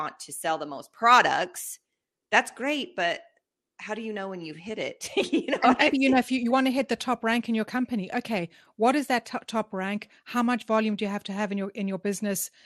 want to sell the most products that's great but how do you know when you've hit it? you know, maybe, I you know, if you, you want to hit the top rank in your company, okay, what is that t- top rank? How much volume do you have to have in your in your business?